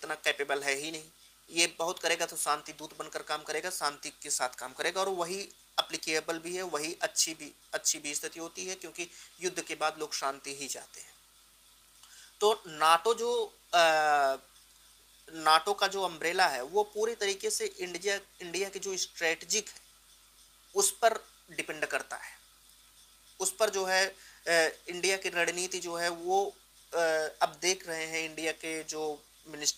इतना कैपेबल है ही नहीं ये बहुत करेगा तो शांति दूत बनकर काम करेगा शांति के साथ काम करेगा और वही अप्लीकेबल भी है वही अच्छी भी अच्छी भी स्थिति होती है क्योंकि युद्ध के बाद लोग शांति ही जाते हैं तो नाटो जो आ, नाटो का जो अम्ब्रेला है वो पूरी तरीके से इंडिया इंडिया की जो स्ट्रेटजिक है उस पर डिपेंड करता है उस पर जो है इंडिया की रणनीति जो है वो अब देख रहे हैं इंडिया के जो मिनिस्टर्स